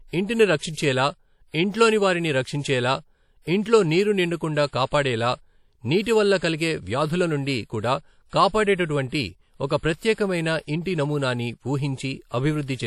ఇంటిని రక్షించేలా, ఇంట్లోని వారిని రక్షించేలా, ఇంట్లో నీరు నిండకుండా కాపాడేలా, నీటి వల్ల కలిగే వ్యాధుల నుండి కూడా కాపాడేటటువంటి ఒక ప్రత్యేకమైన ఇంటి నమూనాని ఊహించి, అభివృధ్ధి